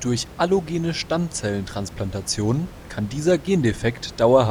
Durch allogene Stammzelltransplantation kann dieser Gendefekt dauerhaft